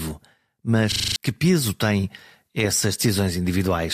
Mas que peso têm essas decisões individuais?